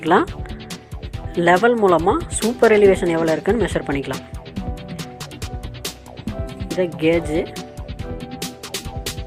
பண்ணிக்கலாம் லெவல் மூலமாக super elevation எவ்வளோ இருக்குன்னு மெஷர் பண்ணிக்கலாம் இதான் கேஜு